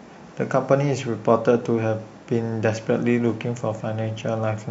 the company is reported to have been desperately looking for financial lifeline